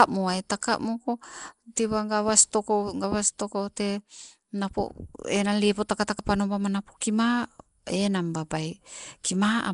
muai. Taka muko tewa gawestoko, gawastoko te, napo enang lepo takataka panobama napo kima, enang babai kima